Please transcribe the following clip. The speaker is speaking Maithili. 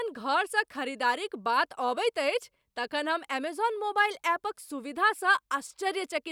घरसँ खरीदारीक बात अबैत अछि तखन हम एमेजौन मोबाइल ऐपक सुविधासँ आश्चर्यचकित